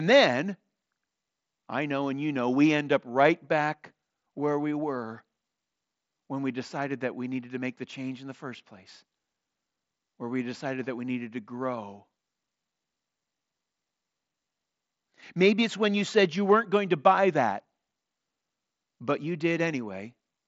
And then, I know and you know, we end up right back where we were when we decided that we needed to make the change in the first place, where we decided that we needed to grow. Maybe it's when you said you weren't going to buy that, but you did anyway,